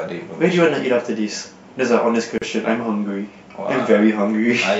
where do you want to eat after this that's a honest question I'm hungry I'm very hungry